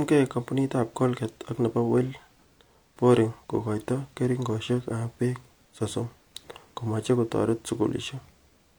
kampunit ap colgate ak nepo WellBoring kokoito keringoshek ap pek sosom , komeche kotaret sugulishek.